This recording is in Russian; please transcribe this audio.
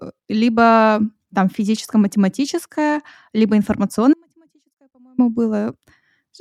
либо там физическо-математическое, либо информационно-математическое, было